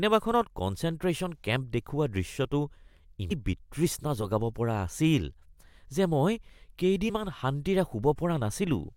চিনেমাখনত concentration camp দেখুওৱা দৃশ্যটো বিতৃষ্ণা জগাব পৰা আছিল যে মই কেইদিনমান শান্তিৰে শুব পৰা নাছিলো